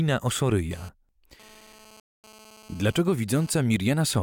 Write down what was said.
Osoryja. Dlaczego widząca Mirjana